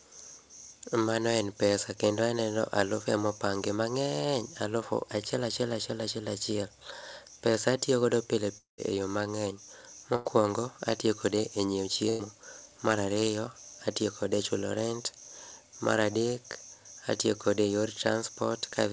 Mano en pesa kendo aneno alufe mopangi mang'eny alufu achiel achiel achiel. Pesa atiogodo pilepile e yoo mang'eny. Mokwongo, atio kode e nyieo chiemo marario, atio kode e chulo rent maradek, atio kode e yor transport kadhi